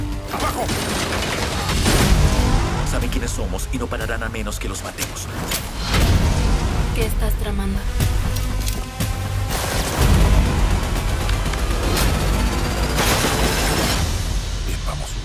Saben quiénes somos y no pararán a menos que los matemos. ¿Qué estás tramando?